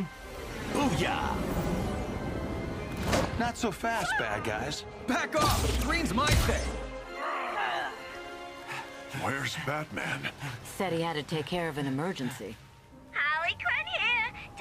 Booyah! Not so fast, bad guys. Back off! Green's my thing! Where's Batman? Said he had to take care of an emergency. Harley Quinn here,